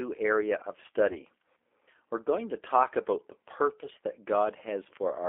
area of study. We're going to talk about the purpose that God has for our